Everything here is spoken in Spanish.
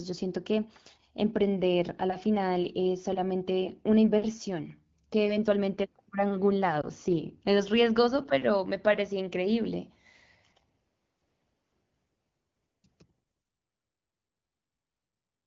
yo siento que emprender a la final es solamente una inversión que eventualmente va por algún lado, sí. Es riesgoso, pero me parece increíble.